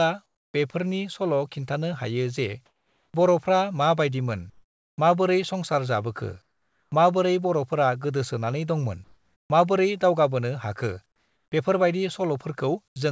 बेफोरनि सल' खिन्थानो हायो जे बर'फ्रा माबायदिमोन, माबोरै संसार जाबोखो, माबोरै बर'फोरा गोदोसोनानै दंमोन, माबोरै दावगाबोनो हाखो, बेफोरबायदि सल'फोरखौ जों